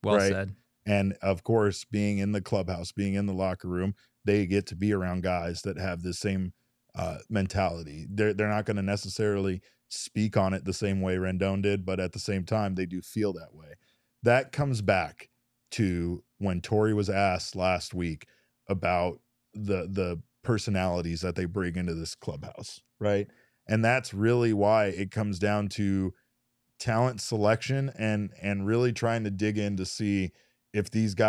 Well right? said. And of course, being in the clubhouse, being in the locker room, they get to be around guys that have the same uh, mentality. They're they're not going to necessarily speak on it the same way Rendon did, but at the same time, they do feel that way. That comes back to when Torey was asked last week about the the personalities that they bring into this clubhouse, right? And that's really why it comes down to talent selection and and really trying to dig in to see if these